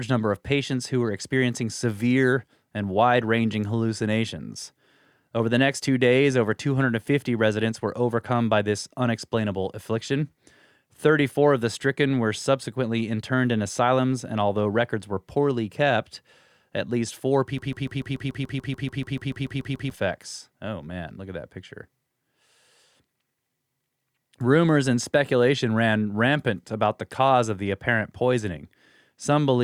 number of patients who were experiencing severe and wide ranging hallucinations. Over the next two days, over 250 residents were overcome by this unexplainable affliction. 34 of the stricken were subsequently interned in asylums, and although records were poorly kept, at least four people effects. Oh man, look at that picture. Rumors and speculation ran rampant about the cause of the apparent poisoning. Some